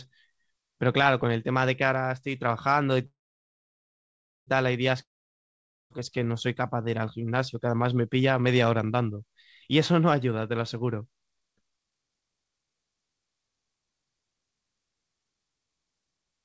Pero claro, con el tema de que ahora estoy trabajando y tal, hay días que es que no soy capaz de ir al gimnasio, que además me pilla media hora andando. Y eso no ayuda, te lo aseguro.